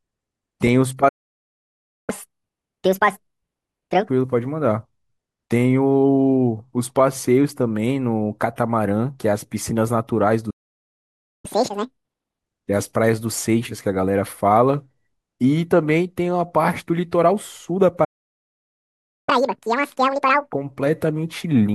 Tem os passe, Tem os passe Tranquilo, pode mandar. Tem o- os passeios também no catamarã, que é as piscinas naturais do Seixas, né? Tem as praias do Seixas que a galera fala. E também tem uma parte do litoral sul da Paraíba, que é uma... que é um litoral completamente